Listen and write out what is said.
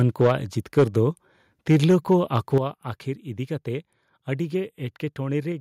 ᱠᱚᱣᱟᱜ ᱡᱤᱛᱠᱟᱹᱨ ᱫᱚ ᱛᱤᱨᱞᱟᱹ ᱠᱚ ᱟᱠᱚᱣᱟᱜ ᱟᱹᱠᱷᱤᱨ ᱤᱫᱤ ᱠᱟᱛᱮ ᱟᱹᱰᱤᱜᱮ ᱮᱴᱠᱮᱼᱴᱚᱲᱮ ᱨᱮᱭ